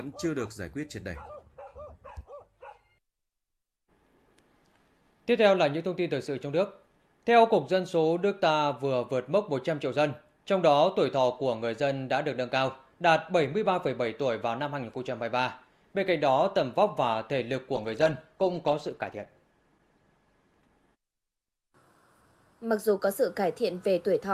vẫn chưa được giải quyết triệt để. Tiếp theo là những thông tin thời sự trong nước. Theo Cục Dân số, nước ta vừa vượt mốc 100 triệu dân, trong đó tuổi thọ của người dân đã được nâng cao, đạt 73,7 tuổi vào năm 2023. Bên cạnh đó, tầm vóc và thể lực của người dân cũng có sự cải thiện. Mặc dù có sự cải thiện về tuổi thọ,